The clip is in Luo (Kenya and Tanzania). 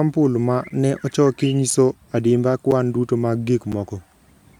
sampul ma ne ochoki nyiso adimba kwan duto mag gik moko.